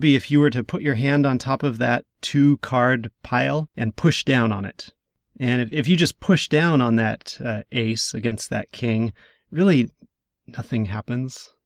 be if you were to put your hand on top of that two card pile and push down on it. And if, if you just push down on that uh, ace against that king, really nothing happens.